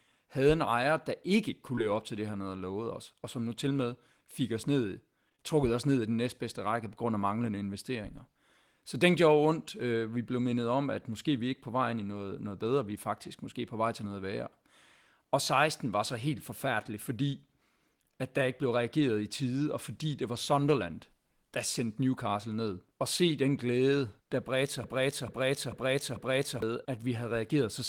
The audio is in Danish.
havde en ejer, der ikke kunne leve op til det, han havde lovet os, og som nu til med fik os ned trukket os ned i den næstbedste række på grund af manglende investeringer. Så den gjorde ondt. Øh, vi blev mindet om, at måske vi ikke på vej ind i noget, noget bedre, vi er faktisk måske på vej til noget værre. Og 16 var så helt forfærdelig, fordi at der ikke blev reageret i tide, og fordi det var Sunderland, der sendte Newcastle ned. Og se den glæde, der bredte sig med, at vi havde reageret så